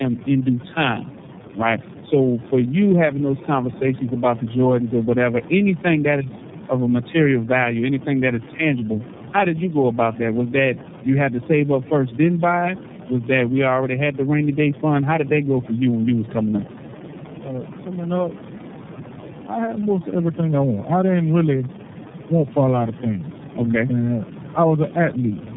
them in due time. Right. So for you having those conversations about the Jordans or whatever, anything that is of a material value, anything that is tangible, how did you go about that? Was that you had to save up first, then buy it? Was that we already had the rainy day fund? How did that go for you when you was coming up? Well, coming up, I had most everything I want. I didn't really won't for a lot of things. okay. I'm saying? I was an athlete.